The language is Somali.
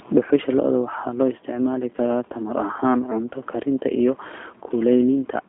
Dhuxusha lo'da waxaa loo isticmaali karaa tamar ahaan cunto karinta iyo kuleylinta.